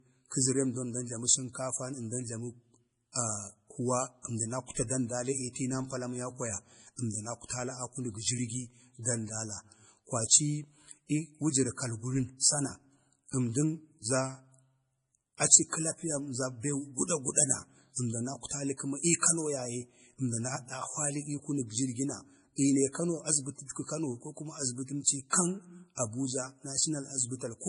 kəzərəm doo əmdan jlamə sənkafan əmdan jlamə a kəma əndan akwta dan dala ii tinan palam yau kwaya, əmdan akwttayik jirgi dandala.kwaci ii wujərək kargunən sana, əmdən za aci klapiyam za əgwdawguda na əmdan akwtali kəma ii kano yaye, əmdan adahwali ii kunək jirgəna, ii nee kano, azbətət kə kano, ko azbat əmci kan abuja national azbətəl koo